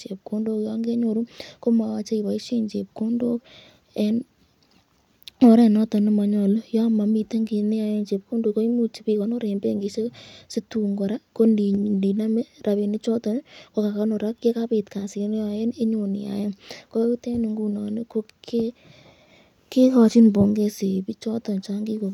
chepkondok yoon kenyoru komoyoche iboishen chepkondok en oreet noton nemonyolu yoon momiten kiit neyoen chepkondok ko imuch ibekonor en benkishek situun kora kondinome rabini choton kokakonorak yekabit kasit nenyon iyaen inyon iyaen koten ing'unon ko kekochin bongesi bichoton chon